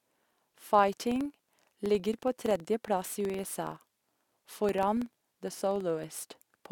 "Fighting" ligger på tredjeplass i USA, foran "The Soloist" på